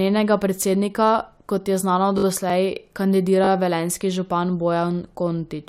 njenega predsednika, kot je znano doslej, kandidira velenjski župan Bojan Kontič.